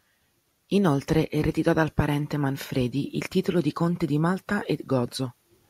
Inoltre ereditò dal parente Manfredi il titolo di Conte di Malta e Gozo.